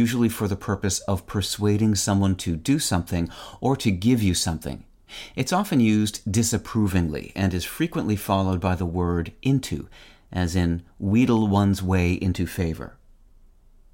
usually for the purpose of persuading someone to do something or to give you something. It's often used disapprovingly and is frequently followed by the word into, as in wheedle one's way into favor.